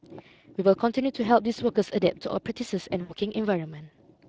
we will continue to help these workers adapt to our practices and working environment